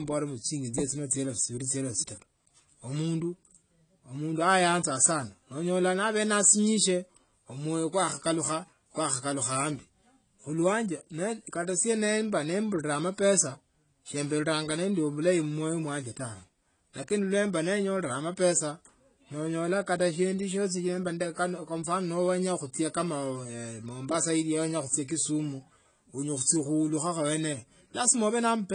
umuborere chino ni shilingi chielfu chibili chitanu omundu anyanza sana onyola neabele nasinyikhe omuonyo kwakhakalakha kwakhakalukha ale khulwanje kata esie nemburire amapesa simbulanga niendi bulayi taa lakini nemba nenyorire amapesa nonyola kata shiendi nechimba kwa mfano nowenya kama kuchia kama mombasa. kisumu wenya khuchia khulukhakho yeneyo lazima ube nae ambesa